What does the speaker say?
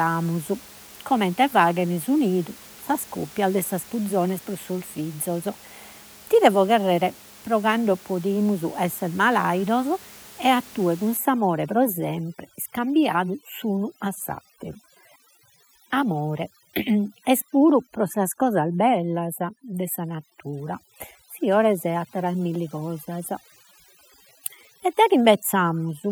l'amus, comente faghen su nidu sas coppias de sas puzones pro sos fizos. Ti devo cherrere pro cando podimus essere malaidos e a cun s'amore pro sempre iscambiadu s'unu a s'atteru. Amore est puru pro sas cosas bellas de sa natura, fiores e atteras milli cosas. E daghi imbezzamus